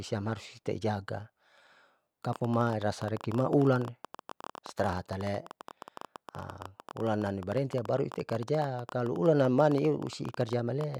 harus itaijaga, kapuma rasale ukima ulan strahat ale ulan nanibaretia baru itaikarja, kaloulan nama musti ikarja malee